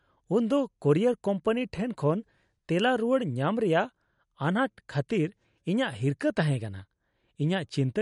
ᱩᱱᱫᱚ courier company ᱴᱷᱮᱱ ᱠᱷᱚᱱ ᱛᱮᱞᱟ ᱨᱩᱣᱟᱹᱲ ᱧᱟᱢ ᱨᱮᱭᱟᱜ ᱟᱱᱟᱴ ᱠᱷᱟᱹᱛᱤᱨ ᱤᱧᱟᱹᱜ ᱦᱤᱨᱠᱟᱹ ᱛᱟᱦᱮᱸ ᱠᱟᱱᱟ ᱾ ᱤᱧᱟᱹᱜ ᱪᱤᱱᱛᱟᱹ